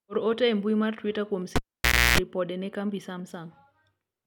or ote e mbui mar twita kuom ripode ne kambi smasung